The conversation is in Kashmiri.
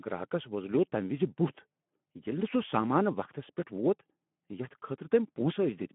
گراکس وۄزلیو تمِہ وز بُتھ ییٚلہ نہٕ سُہ سامان وقتس پیٹھ ووت یتھ خٲطرٕ تٔمۍ پۄنسہٕ ٲسۍ